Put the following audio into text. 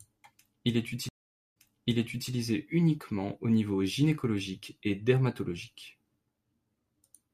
Il est utilisé uniquement au niveau gynécologique et dermatologique.